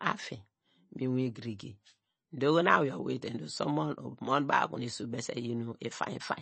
afiny inwin igirigi dor oho nu awuye owite usu mon, umon baw okunu isu bese yin ifainy ifainy